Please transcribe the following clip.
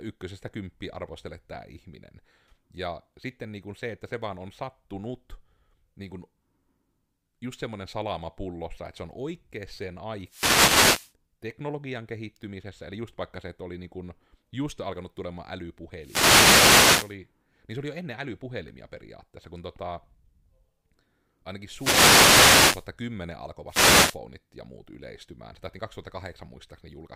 ykkösestä kymppi arvostelee tämä ihminen. Ja sitten niin kuin se, että se vaan on sattunut niin kuin, just semmoinen salama pullossa, että se on oikeaan aikaan teknologian kehittymisessä, eli just vaikka se, että oli niin kuin, just alkanut tulemaan älypuhelimia. Se, hetken, niin se oli, niin se oli jo ennen älypuhelimia periaatteessa, kun tota, ainakin Suomessa, niin kuin, että 2010 alkoi vasta iPhoneit ja muut yleistymään. Sitä niin 2008 muistaakseni julkaistiin